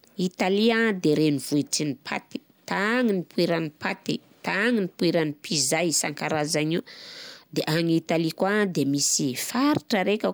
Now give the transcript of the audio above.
Italia an de renivohitry paty. Tagny nipoiran'ny paty, tagny nipoiran'ny pizza isan-karazagn'io. De agny Italy koà an de misy faritra raika